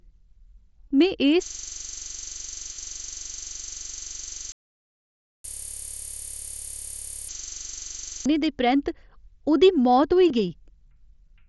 में एह् खाने दे परैंत्त ओह्दी मौत होई गेई।